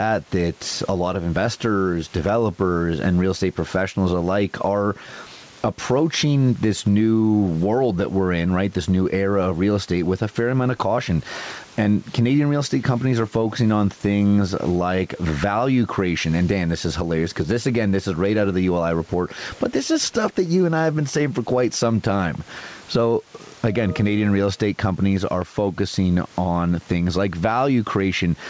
that that a lot of investors developers and real estate professionals alike are approaching this new world that we're in, right? This new era of real estate with a fair amount of caution. And Canadian real estate companies are focusing on things like value creation. And Dan, this is hilarious because this, again, this is right out of the ULI report, but this is stuff that you and I have been saying for quite some time. So, again, Canadian real estate companies are focusing on things like value creation